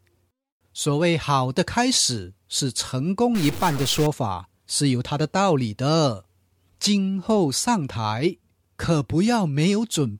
所谓“好的开始是成功一半”的说法是有它的道理的。今后上台可不要没有准